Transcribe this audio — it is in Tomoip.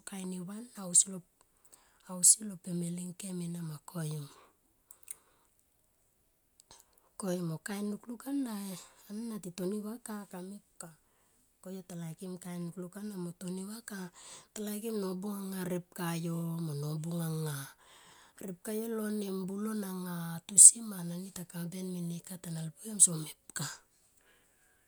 kain neva ana ausi lo pemeli ngkem koyu ko kain lukluk anati tonivaka kamepka ko yota laikim kain lukluk ana mo tonivaka ta laikim nobung anga ripka yo nobung anga ripka yo lo mbulon anga tosi ma nanitaka ben mene kata nalpuyo em so mepka